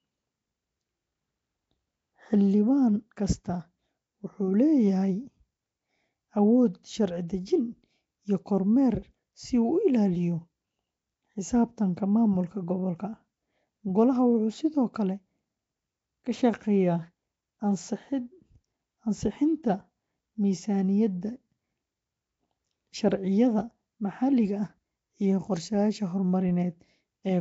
Xildhibaan kasta wuxuu leeyahay awood sharci-dejin iyo kormeer si uu u ilaaliyo xisaabtanka maamulka gobolka. Golaha wuxuu sidoo kale ka shaqeeyaa ansixinta miisaaniyadda, sharciyada maxalliga ah, iyo qorsheyaasha horumarineed ee